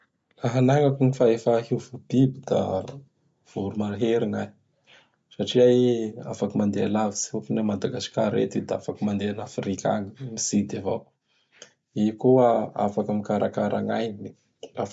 La hanagnako gny fahefa hiova biby da Voromahery gnahy. Satria i afaky mandeha lavitsy hôkny a Madagasikara eto i da afaky mandeha an'Afrika agny mitsidy avao. I koa afaky mikarakara gn'ainy. Lafa